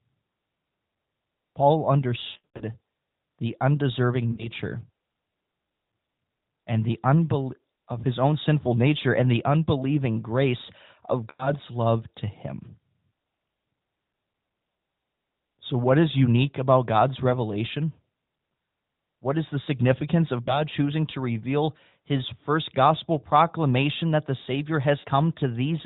Paul understood the undeserving nature and the unbel- of his own sinful nature and the unbelieving grace of God's love to him. So, what is unique about God's revelation? What is the significance of choosing to reveal his first gospel proclamation that the Savior has come to these